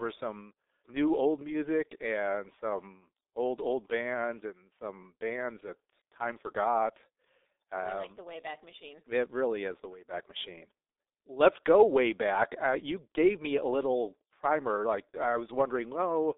some new old music and some old old bands and some bands that time forgot. Um, we like the Wayback Machine. It really is the Wayback Machine. Let's go way back. Uh, you gave me a little primer. Like I was wondering, oh,